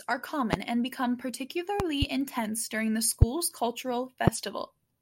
are common and become particularly intense during the school's cultural festival.